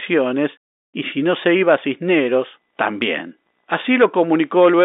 acciones y si no se iba a Cisneros también. Así lo comunicó